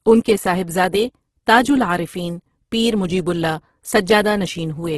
ان کے صاحبزادے تاج العارفین پیر مجیب اللہ سجادہ نشین ہوئے